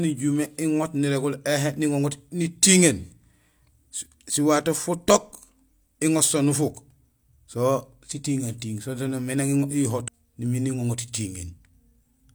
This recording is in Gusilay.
ijumé iŋoot nirégul éhé niŋoŋoot nitiŋéén; siwato futook iŋoot so nufuk, so sitiŋeem tiiŋ so soomé nang iyuho nimi niŋoŋoot itiŋéén.